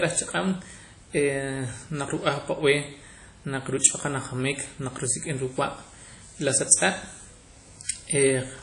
reh chaq'ab' eh naq rib'eja pab'ee naq ruch'qom ajomik naq risik'im riwa' la sa tz'e' ej